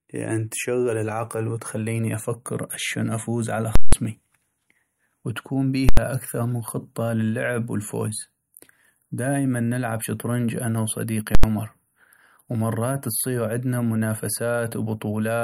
لأن تشغل العقل وتخليني افكر اشون افوز على خصمي ، وتكون بيها اكثغ من خطة للعب والفوز ، دائماً نلعب شطرنج أنا وصديقي عمر ، ومرات تصيغ عدنا منافسات وبطولات